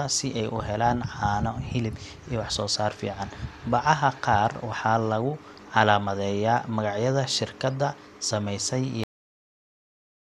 si ay u helaan caano, hilib iyo wax soo saar fiican. Bacaha qaar waxaa lagu calaamadeeyaa magacyada shirkadda samaysay iyo